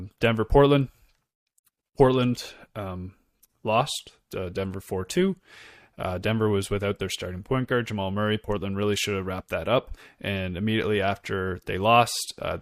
Denver, Portland. Portland um, lost uh, Denver 4 2. Uh, Denver was without their starting point guard, Jamal Murray. Portland really should have wrapped that up. And immediately after they lost, uh, the